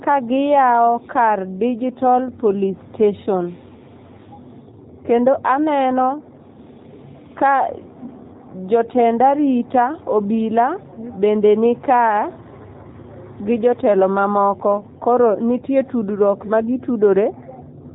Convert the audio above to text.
kagiyawo kar Digital Police Station. Kendo aneno ka jotend arita, obila bende nika gi jotelo mamoko. Koro nitie tudruok ma gitudore